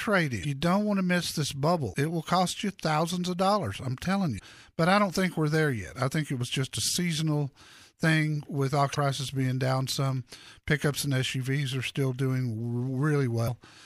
trade in, you don't want to miss this bubble. It will cost you thousands of dollars, I'm telling But I don't think we're there yet. I think it was just a seasonal thing with auction prices being down some. Pickups and SUVs are still doing really well.